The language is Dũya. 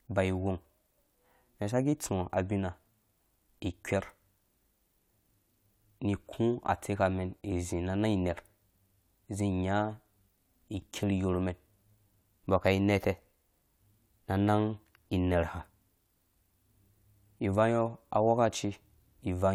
bai whɔng mɛn saki tsũ abina kwɛr nu ku atsekamɛn zi na nang iner zi nya iker yorh mɛm mbo kai neta na nang inɛr ha ivangyɔ awɔkacɔ ivangyɔ